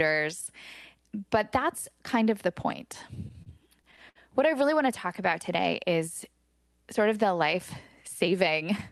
leaders. But that's kind of the point. What I really want to talk about today is sort of the life saving,